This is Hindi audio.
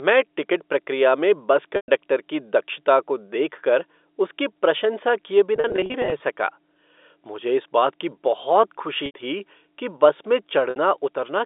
मैं टिकट प्रक्रिया में बस कंडक्टर की दक्षता को देख कर उसकी प्रशंसा किए बिना नहीं रह सका। मुझे इस बात की बहुत खुशी थी कि बस में चढ़ना उतरना